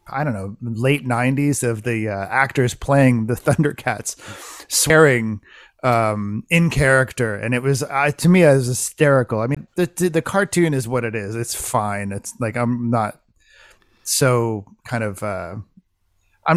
I don't know, late '90s of the uh, actors playing the Thundercats swearing um in character and it was I, to me it was hysterical i mean the, the cartoon is what it is it's fine it's like i'm not so kind of uh i'm